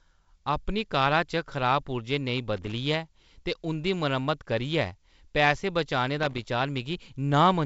अपनी कारा च खराब पुर्जे नेईं बदलियै ते उंʼदी मरम्मत करियै पैसे बचाने दा बिचार मिगी